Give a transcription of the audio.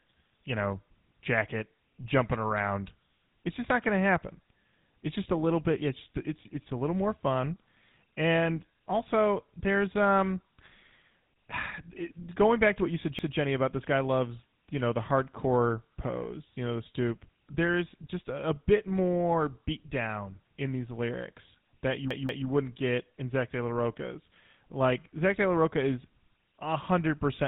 you know, jacket, jumping around. It's just not going to happen. It's just a little bit. Yeah, it's just, it's it's a little more fun, and also there's um. It, going back to what you said, Jenny, about this guy loves you know the hardcore pose, you know the stoop there's just a, a bit more beat down in these lyrics that you wouldn't get in Zack De La Rocha's. Like Zack De La Rocha is hundred percent